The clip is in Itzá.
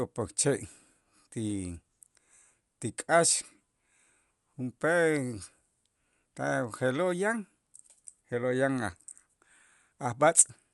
opokche' ti k'aax junp'ee ta uje'lo' yan je'lo' yan aj- ajb'aatz'